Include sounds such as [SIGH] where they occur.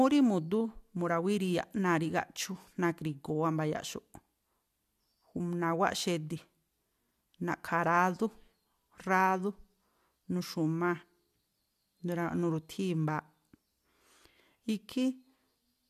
rí mu̱dú, mu̱rawíí náa̱ rí gáꞌchú, náa̱ kri̱go̱o̱ wáa̱ mbayaꞌxu̱ꞌ [UNINTELLIGIBLE] nawáꞌ xedi̱, na̱ꞌkha̱ arádú, rádú nuxu̱máa̱ [UNINTELLIGIBLE] nuru̱thíi̱ mbaaꞌ. Ikhi